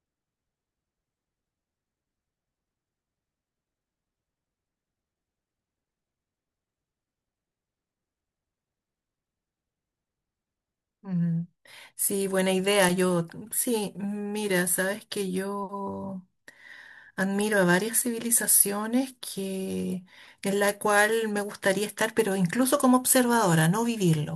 mm. Sí, buena idea. Yo, sí, mira, sabes que yo admiro a varias civilizaciones que, en la cual me gustaría estar, pero incluso como observadora, no vivirlo,